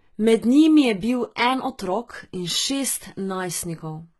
Med njimi je bil en otrok in šest najstnikov.